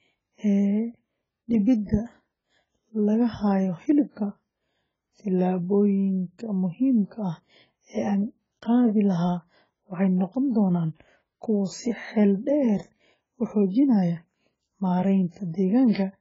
ee dibida lagu hayo hilibka, tillaabooyinka muhiimka ah ee aan ka qaadi lahaa waxay noqon doonaan kuwo si xeel dheer u xoojinaya maaraynta deegaanka,